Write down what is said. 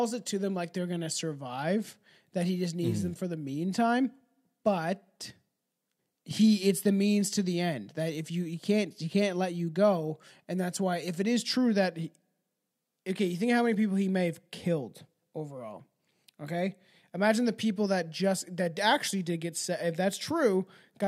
it to them like they're gonna survive, that he just needs mm. them for the meantime, but he it's the means to the end. That if you he can't he can't let you go, and that's why if it is true that, he, okay, you think how many people he may have killed overall, okay, Imagine the people that just that actually did get se- if that's true, got